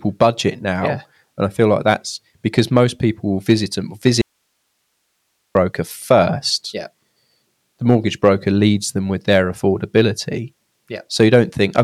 budget now. Yeah. And I feel like that's because most people will visit them, visit broker first. Yeah. The mortgage broker leads them with their affordability. Yeah. So you don't think,